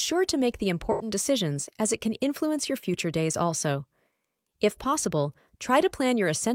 ensure to make the important decisions as it can influence your future days also. If possible, try to plan your essential